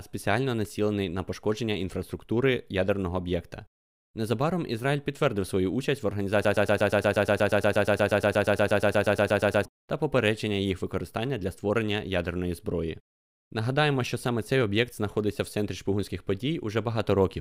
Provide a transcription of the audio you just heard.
спеціально націлений на пошкодження інфраструктури ядерного об'єкта. Незабаром Ізраїль підтвердив свою участь в організації та попередження їх використання для створення ядерної зброї. Нагадаємо, що саме цей об'єкт знаходиться в центрі шпигунських подій уже багато років.